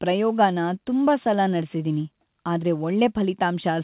ಪ್ರಯೋಗನ ತುಂಬಾ ಸಲ ನಡ್ಸಿದೀನಿ, ಆದ್ರೆ‌ ಒಳ್ಳೆ ಫಲಿತಾಂಶ